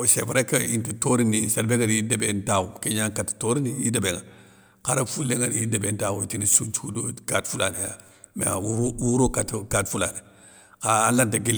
o sé vrai oy que inti torini, sér bé gari débé ntakhou, kégna nkata torini i débé ŋa, khar foulé ngani i débé ntakhou iti soutoudou kati foulané ya, mé awokhou wouro kati kati foulané, kha alanta guili